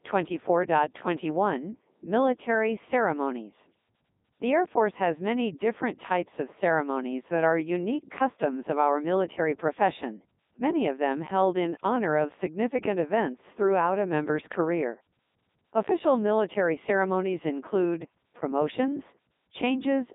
24.21 Military Ceremonies. The Air Force has many different types of ceremonies that are unique customs of our military profession, many of them held in honor of significant events throughout a member's career. Official military ceremonies include promotions, changes